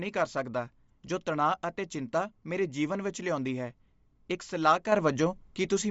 ਨਹੀਂ ਕਰ ਸਕਦਾ ਜੋ ਤਣਾਅ ਅਤੇ ਚਿੰਤਾ ਮੇਰੇ ਜੀਵਨ ਵਿੱਚ ਲਿਆਉਂਦੀ ਹੈ, ਇੱਕ ਸਲਾਹਕਾਰ ਵਜੋਂ, ਕੀ ਤੁਸੀਂ